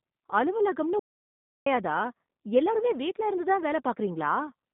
அலுவலகம்னு கிடையாதா? எல்லாருமே வீட்ல இருந்து தான் வேலை பாக்கறீங்களா?